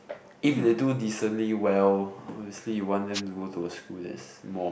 if they do decently well obviously you want them to go to a school that's